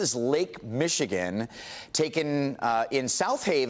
is Lake Michigan, taken uh, in South Haven